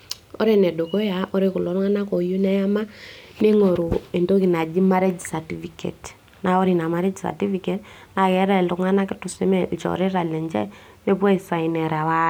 ore enedukuya ore kulo tung'anak oyieu neyama ning'oru entoki naji marriage certificate naa ore ina marriage certificate naa keetae iltung'anak tuseme ilchoreta lenje nepuo ae sign era waare